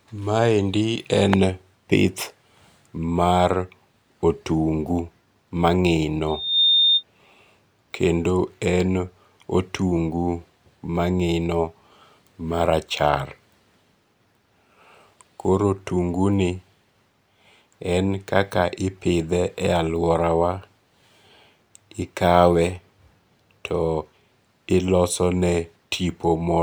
Maendi en pith mar otungu mangi'no, kendo en otungu mangi'no marachar, koro otunguni en kaka ipithe e aluorawa, ikawe to ilosone tipo